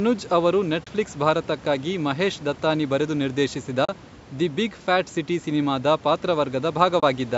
ಅನುಜ್ ಅವರು ನೆಟ್ಫ್ಲಿಕ್ಸ್ ಭಾರತಕ್ಕಾಗಿ ಮಹೇಶ್ ದತ್ತಾನಿ ಬರೆದು ನಿರ್ದೇಶಿಸಿದ ದಿ ಬಿಗ್ ಫ್ಯಾಟ್ ಸಿಟಿ ಸಿನೆಮಾದ ಪಾತ್ರವರ್ಗದ ಭಾಗವಾಗಿದ್ದಾರೆ.